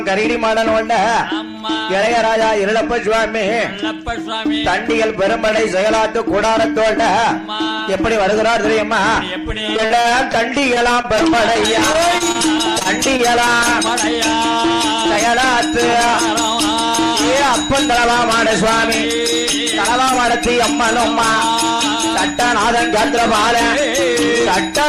கரீடி மாடனோட இளையராஜா இருளப்ப சுவாமி தண்டிகள் பெருமடை செயலாத்து கூடாரத்தோட எப்படி வருகிறார் தெரியுமா எல்லாம் தண்டிகளாம் பெருமடையா தண்டிகளாம் செயலாத்து அப்பன் தலவாமாட சுவாமி தலவாமாடத்தி அம்மன் அம்மா சட்டநாதன் சந்திரபாலன்